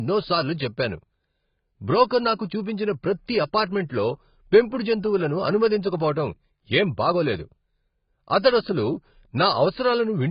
ఎన్నోసార్లు చెప్పాను. బ్రోకర్ నాకు చూపించిన ప్రతీ అపార్ట్మెంట్లో పెంపుడు జంతువులను అనుమతించకపోవడం ఏం బాగోలేదు. అతనడసలు నా అవసరాలను